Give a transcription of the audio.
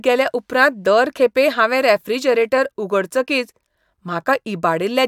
गेले उपरांत दर खेपे हांवें रेफ्रिजरेटर उगडचकीच म्हाका इबाडिल्ल्या